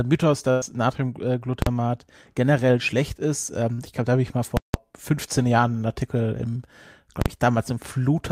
Mythos, dass Natriumglutamat generell schlecht ist. Ähm, ich glaube, da habe ich mal vor 15 Jahren einen Artikel im glaube ich, damals im Fluter